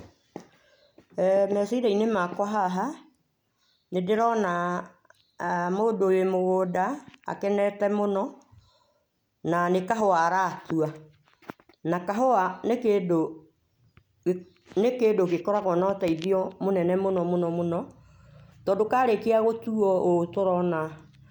Eeh meciria inĩ makwa haha, nĩndĩrona mũndũ wĩ mũgũnda akenete mũno na nĩkahũa aratũa, na kaha nĩ kĩndũ nĩ kĩndũ gĩkoragwo na ũteithio mũnene mũno mũno tondũ karĩkia gũtuo ũũ tũrona